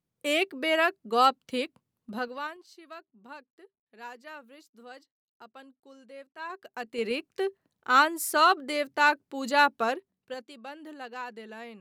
एक बेरक गप थिक भगवान शिवक भक्त राजा वृषध्वज अपन कुलदेवताक अतिरिक्त आन सभ देवताक पूजा पर प्रतिबन्ध लगा देलनि।